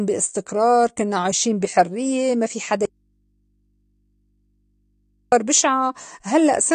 بي استقرار، كنّا عايشين بي حريّة، ما في حدا أخبار بشعة. هلّأ